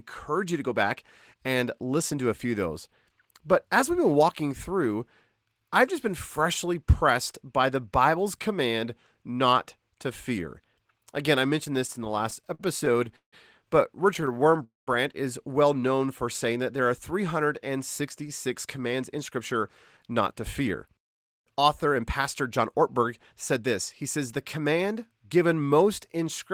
encourage you to go back and listen to a few of those. But as we've been walking through, I've just been freshly pressed by the Bible's command not to fear. Again, I mentioned this in the last episode, but Richard Wurmbrand is well known for saying that there are 366 commands in Scripture not to fear. Author and pastor John Ortberg said this He says, The command given most in